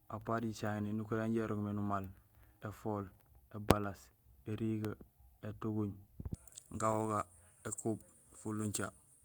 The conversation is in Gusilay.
Apart jicaŋéén sinukuréén sanja sirooŋ mé numaal: érigee, éfool, ébalaas, étuguuñ, gawoga, ékuub, folunca.